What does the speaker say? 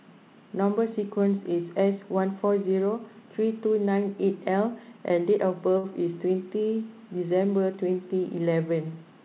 Number Sequence is S one four zero three two nine eight L and date of birth is twenty December twenty eleven